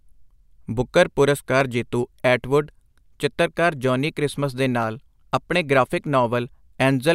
ਬੁੱਕਰ ਪੁਰਸਕਾਰ ਜੇਤੂ ਐਟਵੁੱਡ, ਚਿੱਤਰਕਾਰ ਜੌਨੀ ਕ੍ਰਿਸਮਸ ਦੇ ਨਾਲ ਆਪਣੇ ਗ੍ਰਾਫਿਕ ਨਾਵਲ ਐਂਜਲ